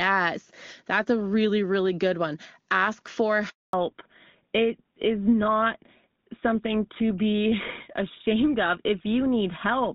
Yes, that's a really, really good one. Ask for help. It is not something to be ashamed of. If you need help,